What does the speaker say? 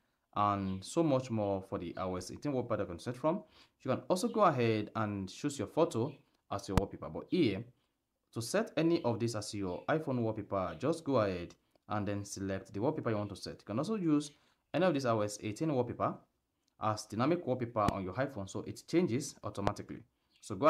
and so much more for the iOS 18 wallpaper you can set from. You can also go ahead and choose your photo as your wallpaper. But here, to set any of this as your iPhone wallpaper, just go ahead and then select the wallpaper you want to set. You can also use any of this iOS 18 wallpaper as dynamic wallpaper on your iPhone so it changes automatically. So go